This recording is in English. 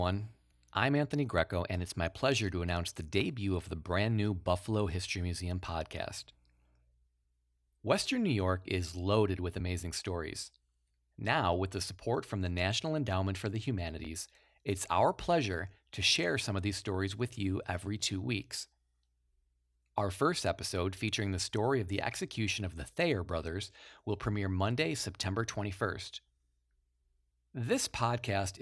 everyone. I'm Anthony Greco, and it's my pleasure to announce the debut of the brand new Buffalo History Museum podcast. Western New York is loaded with amazing stories. Now, with the support from the National Endowment for the Humanities, it's our pleasure to share some of these stories with you every two weeks. Our first episode, featuring the story of the execution of the Thayer brothers, will premiere Monday, September 21st. This podcast